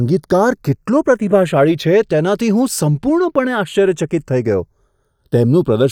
સંગીતકાર કેટલો પ્રતિભાશાળી છે, તેનાથી હું સંપૂર્ણપણે આશ્ચર્યચકિત થઈ ગયો. તેમનું